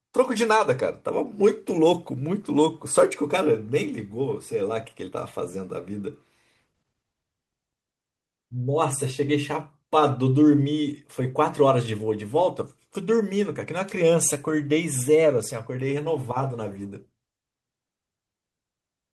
Troco de nada, cara. Tava muito louco, muito louco. Sorte que o cara nem ligou, sei lá o que que ele tava fazendo da vida. Nossa, cheguei chapado, dormi. Foi quatro horas de voo de volta. Fui dormindo, cara, que nem uma criança. Acordei zero, assim, ó, acordei renovado na vida.